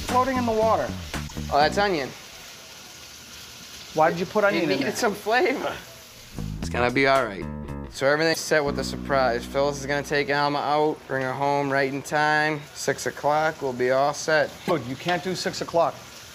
floating in the water? Oh, that's onion. Why did you put onion you in there? some flavor. It's gonna be all right. So everything's set with a surprise. Phyllis is gonna take Alma out, bring her home right in time. Six o'clock, we'll be all set. Dude, you can't do six o'clock.